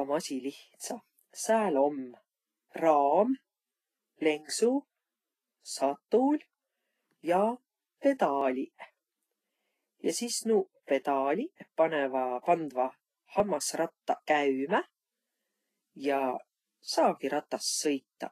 om asi lihtsa. Sääl om raam, lenksuq, satul ja pedaaliq. Ja sis nuuq pedaaliq panõvaq pandvaq hammasrattaq käümä ja saagi ratas sõitaq